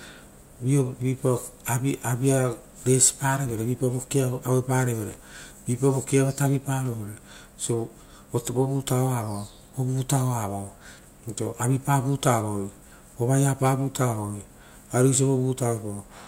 iu ovutarovuia vipa avia resi parevei ra, vipa vokia auepare vere, vipa vokia iava tavi parovere oisio vovutaoaa vaoia vovutao avaoia, oisio avipa vutu vaoia ovaepa vuta vaoia, apeisi vovutaoe pao